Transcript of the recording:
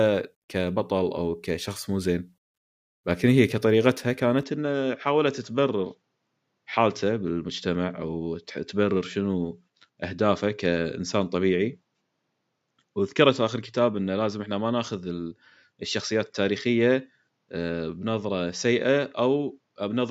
كبطل او كشخص مو زين لكن هي كطريقتها كانت انه حاولت تبرر حالته بالمجتمع او تبرر شنو اهدافه كانسان طبيعي وذكرت اخر كتاب انه لازم احنا ما ناخذ الشخصيات التاريخيه آه، بنظره سيئه او بنظره